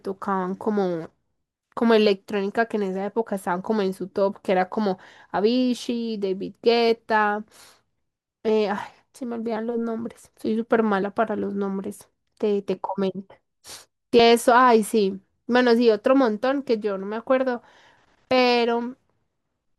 tocaban como, como electrónica, que en esa época estaban como en su top, que era como Avicii, David Guetta. eh, ay, se me olvidan los nombres. Soy súper mala para los nombres. Te, te comento. Sí, eso, ay, sí. Bueno, sí, otro montón que yo no me acuerdo, pero,